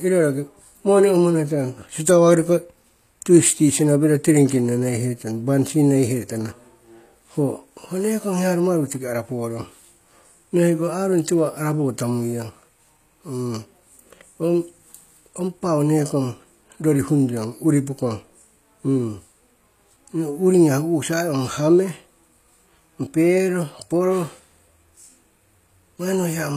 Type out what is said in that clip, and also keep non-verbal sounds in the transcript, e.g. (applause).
iro roki moni howonohro, stoa koriko tistis nopiro tiringking nno nei heihetong, bansino neihe tana, ho. He nokong hiya rumaru tiki araporong, ne hoiko arung tiwa'a arapotomui yong. (hesitation) ong pau nekong rorihung yong uri pokong, (hesitation) uri ai u'ukisa ong hame, ong pero, poro manni ho hiya